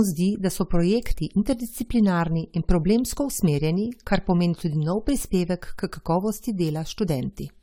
zdi, da so projekti interdisciplinarni in problemsko usmerjeni, kar pomeni tudi nov prispevek k kakovosti dela s študenti.